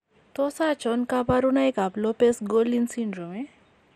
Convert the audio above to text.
Tos achon kabarunaik ab Lopes Gorlin syndrome ?